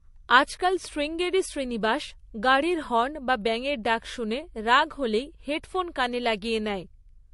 আজকাল শ্রীঙ্গেরি শ্রীনিবাস গাড়ির হর্ন বা ব্যাঙের ডাক শুনে রাগ হলেই হেডফোন কানে লাগিয়ে নেয়।